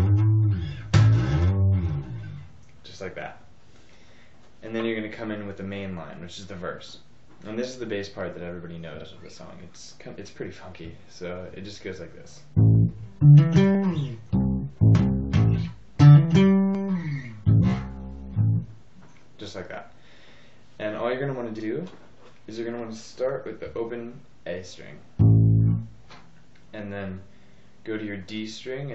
just like that. And then you're going to come in with the main line, which is the verse. And this is the bass part that everybody knows of the song. It's, it's pretty funky, so it just goes like this. like that. And all you're going to want to do is you're going to want to start with the open A string. And then go to your D string